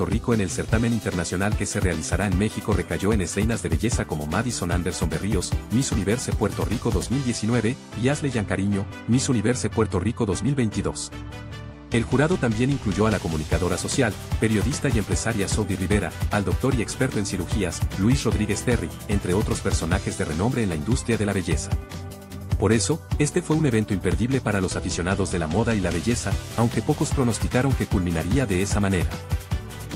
Rico en el certamen internacional que se realizará en México recayó en escenas de belleza como Madison Anderson Berríos, Miss Universe Puerto Rico 2019, y Ashley Yancariño, Miss Universe Puerto Rico 2022. El jurado también incluyó a la comunicadora social, periodista y empresaria Sofi Rivera, al doctor y experto en cirugías, Luis Rodríguez Terry, entre otros personajes de renombre en la industria de la belleza. Por eso, este fue un evento imperdible para los aficionados de la moda y la belleza, aunque pocos pronosticaron que culminaría de esa manera.